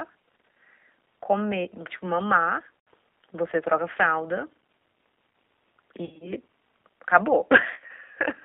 comer, tipo, mamar, você troca a fralda e acabou.